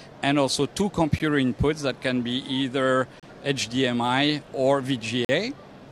and also two computer inputs that can be either HDMI or VGA